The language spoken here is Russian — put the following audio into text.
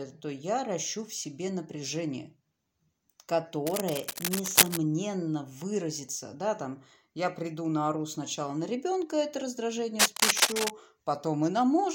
то я ращу в себе напряжение, которое, несомненно, выразится, да, там, я приду на ору сначала на ребенка это раздражение спущу, потом и на мужа